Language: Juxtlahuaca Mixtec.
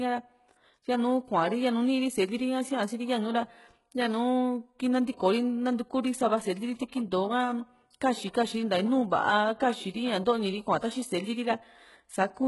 ri´a yanu kuari yanu nii ri sée liri sia´siri ra yanu nantikoo ri nantuku ri sava sée liri kinto´a kaxi kaxi ri nta iinu va´a kaxi ri ña nto´ni taxi ri kuaa sée li ri´ra saa kuu